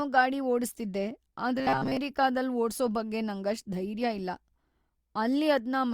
ಗಾಡಿ ಓಡ್ಸ್ತಿದ್ದೆ ಆದ್ರೆ ಅಮೆರಿಕಾದಲ್ಲ್‌ ಓಡ್ಸೋ ಬಗ್ಗೆ ನಂಗಷ್ಟ್‌ ಧೈರ್ಯ ಇಲ್ಲ. ಅಲ್ಲಿ ಅದ್ನ